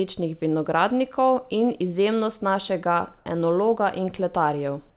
odličnih vinogradnikov in izjemnost našega enologa in kletarjev.